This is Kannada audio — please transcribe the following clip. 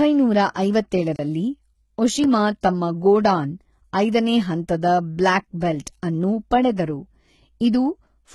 ಒಂಬೈನೂರ ಐವತ್ತೇಳರಲ್ಲಿ, ಒಶಿಮಾ ತಮ್ಮ ಗೋಡಾನ್ (ಐದನೇ ಹಂತದ ಬ್ಲ್ಯಾಕ್ ಬೆಲ್ಟ್ ) ಅನ್ನು ಪಡೆದರು, ಇದು